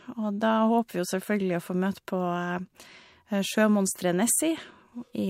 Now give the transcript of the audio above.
Og da håper vi jo selvfølgelig å få møte på sjømonsteret Nessie i